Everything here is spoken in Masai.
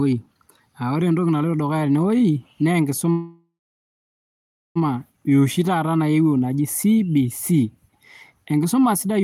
ore entoki naloto dukuya tenewueji naaa enkisuma naewuo taata naji CBC,enkisuma sidai